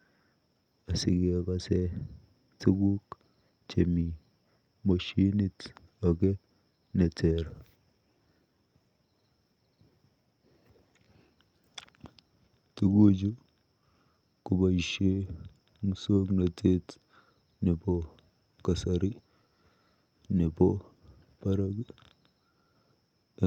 asikekase tuguuk chemi moshinit age neteer. Tuguchu keboisie musoknotet nebo kasari nebo barak